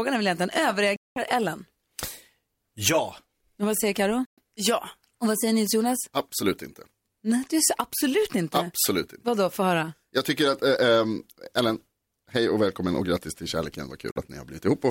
är väl egentligen, överreagerar Ellen? Ja. Och vad säger Karo? Ja. Och vad säger Nils Jonas? Absolut inte. Nej, du säger absolut inte. Absolut inte. Vadå, få höra. Jag tycker att, eh, eh, Ellen, hej och välkommen och grattis till kärleken. Vad kul att ni har blivit ihop och